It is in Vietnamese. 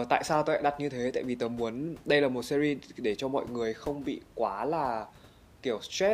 tại sao tôi lại đặt như thế tại vì tớ muốn đây là một series để cho mọi người không bị quá là kiểu stress